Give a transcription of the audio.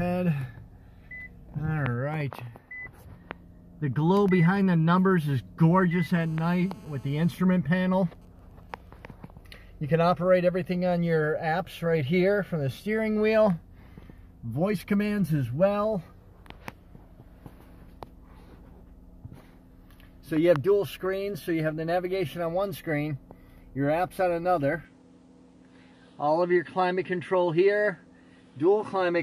ahead. All right. The glow behind the numbers is gorgeous at night with the instrument panel. You can operate everything on your apps right here from the steering wheel. Voice commands as well. So you have dual screens, so you have the navigation on one screen, your apps on another, all of your climate control here, dual climate